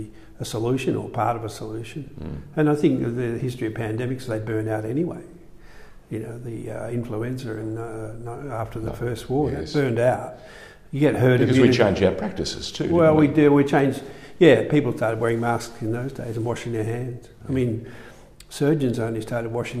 a solution or part of a solution. Mm. And I think the history of pandemics they burn out anyway you know, the uh, influenza and uh, after the no, First War, yes. it burned out. You get hurt because immunity. we changed our practices too. Well, we? we? do. We changed. Yeah, people started wearing masks in those days and washing their hands. I mean, surgeons only started washing